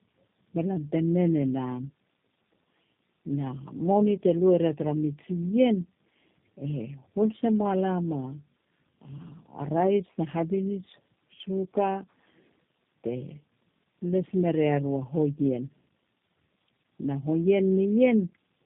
be lam te nen e nam. Na moni te lui eria tara min jiien, e hol se mualam a rais a habinij, suka, te les me ria ru a hoien. Na hoien nien